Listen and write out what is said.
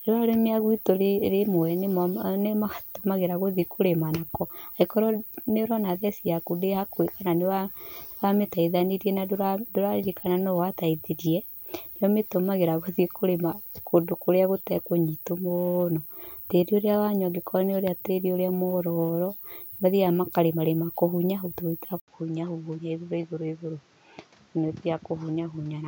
Rĩu arĩmi agwitũ rĩmwe nĩmatũmagĩra gũthiĩ kũrĩma nako angĩkorwo nĩũrona theci yaku ndĩrĩ hakuhĩ kana nĩwamĩteithanirie na ndũraririkana nũũ wateithirie nĩ ũmĩtũmagĩra gũthiĩ kũrĩma kũndũ kũrĩa gũtarĩ kũnyitu mũno, tĩri ũrĩa wanyu angĩkorwo nĩ ũrĩa tĩri ũrĩa muororo, nĩ mathiaga makarĩma rĩma kũhunya gwĩtagwo kũhunya, ũguo igũrũ igũrũ nĩ ũthiaga kũhunyahunya